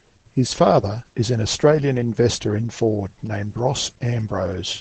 His father is an Australian investor in Ford named Ross Ambrose.